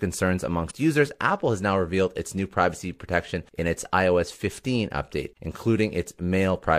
concerns amongst users, Apple has now revealed its new privacy protection in its iOS 15 update, including its mail